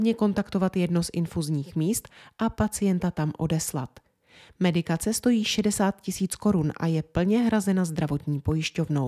kontaktovat jedno z infuzních míst a pacienta tam odeslat. Medikace stojí 60 tisíc korun a je plně hrazena zdravotní pojišťovnou.